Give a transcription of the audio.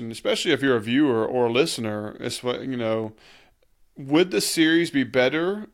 especially if you're a viewer or a listener. It's what you know. Would the series be better